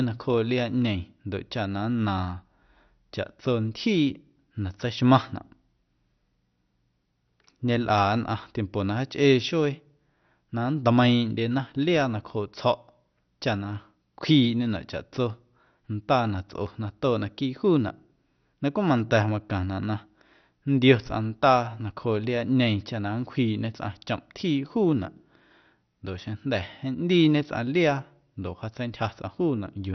nacjooꞌ liaaꞌñeeⁿ ndoꞌ chaꞌ na nnaaⁿ chaꞌtso ntyjiiꞌ na tseixmaⁿnaꞌ ñelꞌa nnꞌaⁿ tiempo na jaachꞌee xuee na nntmeiiⁿꞌndyena liaa nacjooꞌ tsjo̱ꞌ chaꞌ na cwjiiꞌñenaꞌ chaꞌtso ndaa na tsꞌo na tooꞌ naquiiꞌ juunaꞌ na cweꞌ manda̱ macaⁿnaꞌ na nntio tsꞌaⁿ ndaa nacjooꞌ liaaꞌñeeⁿ chaꞌ na nncwjiiꞌñe tsꞌaⁿ chomꞌ tyjiiꞌ juunaꞌ ndoꞌ xeⁿjnda̱ nꞌndiiñe tsꞌaⁿ liaa ndoꞌ wjaatseintyja tsꞌaⁿ juunaꞌ yuu